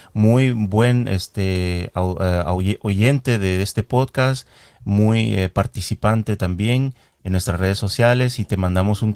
muy buen este, eh, oyente de este podcast, muy eh, participante también en nuestras redes sociales y te mandamos un